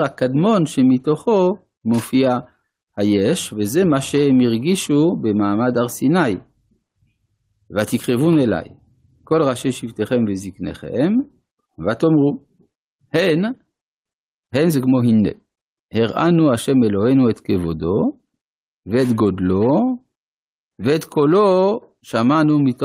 הקדמון שמתוכו מופיע היש, וזה מה שהם הרגישו במעמד הר סיני. ותקרבון אליי, כל ראשי שבטיכם וזקניכם, ותאמרו, הן, הן זה כמו הנה, הראנו השם אלוהינו את כבודו, ואת גודלו, ואת קולו שמענו מתוך